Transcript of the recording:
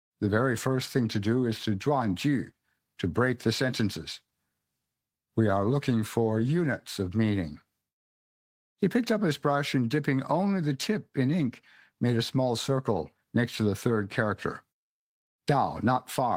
the very first thing to do is to duàn jù, to break the sentences. We are looking for units of meaning. He picked up his brush and dipping only the tip in ink, made a small circle next to the third character. Dao, not far.